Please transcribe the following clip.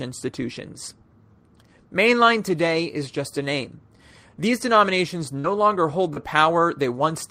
institutions. Mainline today is just a name. These denominations no longer hold the power they once